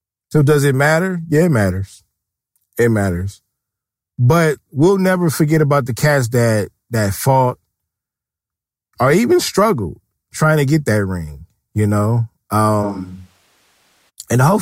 so does it matter? Yeah, it matters. It matters. But we'll never forget about the cats that that fought or even struggled trying to get that ring, you know? Um and hopefully